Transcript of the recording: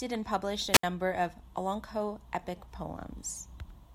and published a number of Olonkho epic poems.